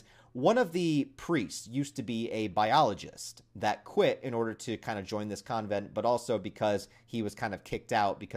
one of the priests used to be a biologist that quit in order to kind of join this convent, but also because he was kind of kicked out because